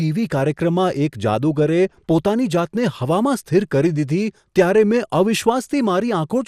TV કાર્યક્રમમાં એક જાદુગરે પોતાની જાતને હવામાં સ્થિર કરી દીધી ત્યારે મેં અવિશ્વાસથી મારી આંખો